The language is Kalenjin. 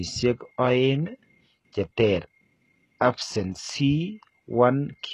formisiek oeng' cheter absent C1q